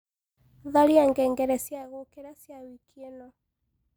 tharĩa ngengere cĩa gũũkĩra cĩa wĩkĩ ino